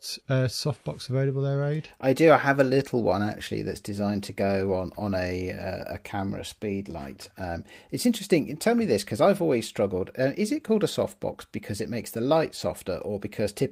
a softbox available there, Aid? I do. I have a little one actually that's designed to go on, on a, uh, a camera speed light. Um, it's interesting. Tell me this because I've always struggled. Uh, is it called a softbox because it makes the light softer or because